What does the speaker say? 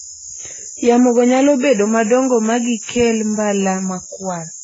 Yamo go nyalo bedo madongo magikel mbala makwar